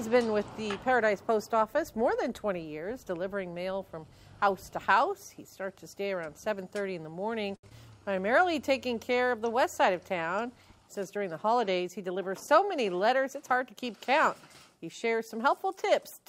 been with the Paradise Post Office more than 20 years, delivering mail from house to house. He starts his day around 7.30 in the morning, primarily taking care of the west side of town. He says during the holidays, he delivers so many letters, it's hard to keep count. He shares some helpful tips